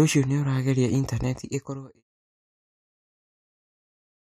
ũcio nĩ ũragiria Intaneti ĩkorũo ĩrĩ njerũ na ĩtarĩ ya ũgwati.